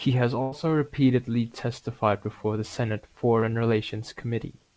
He has also repeatedly testified before the Senate Foreign Relations Committee.